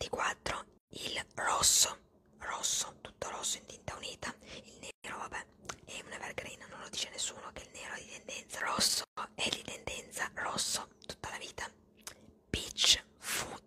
rosso rosso tutto rosso in tinta unita il nero vabbè è un evergreen non lo dice nessuno che il nero è di tendenza rosso è di tendenza rosso tutta la vita peach foods